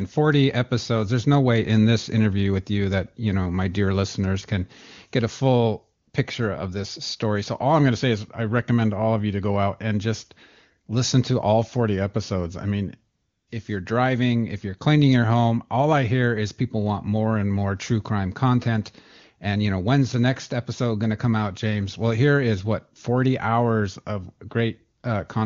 40 episodes. There's no way in this interview with you that, you know, my dear listeners can get a full picture of this story. So all I'm going to say is I recommend all of you to go out and just listen to all 40 episodes. I mean, if you're driving, if you're cleaning your home, all I hear is people want more and more true crime content. And, you know, when's the next episode going to come out, James? Well, here is what 40 hours of great uh, content